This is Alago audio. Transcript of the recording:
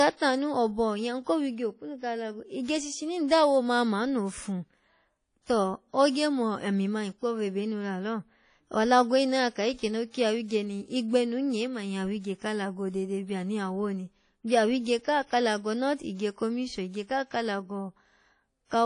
tanu, obo, nyya yimu ko wigye okunu ka alago, igye shishini ndo ya wo ma amo ano fu, to ogye mami ma nkpo vebe nu lalo alago nu na ka ikyeni owukyi ya wigye ni, igbenun nye ma nyya wigye ka alago dede byanu ya wo oni byawigye kaha ka alago, not igye ko misho, igye ka alago